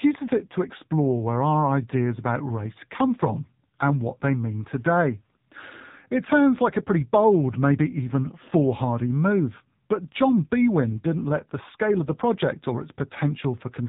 uses it to explore where our ideas about race come from and what they mean today. It sounds like a pretty bold, maybe even foolhardy move. But John Biewen didn't let the scale of the project or its potential for